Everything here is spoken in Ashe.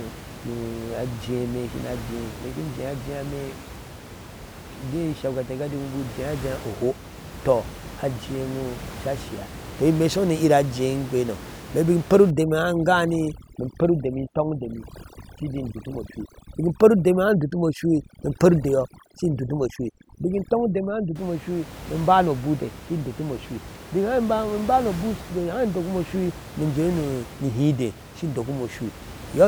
Aje meɛ shina jei ime kin jiyajiyame sophe ante kale iwo inaku jiyajins oho, tɔ ajiye wo sa siya tɔ imɛɛ so na oyira jiya kono imɛɛbiki per udiyo hai gani in peru demi i tonwu demi shin je duti mɛɛosui imbiki peru demi hai dutime osui imbiki perudemi shidutime osui biki tun nudemi nai duti osui imba nobute shin dutime osui biki ba no bute hai dutime osui imɛɛjeh ni hide shi dutime osui, iyo